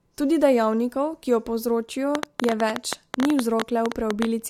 Tudi dejavnikov, ki jo povzročijo, je več, ni vzrok le v preobilici